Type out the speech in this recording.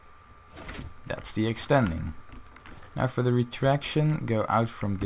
That's the extending. Now for the retraction, go out from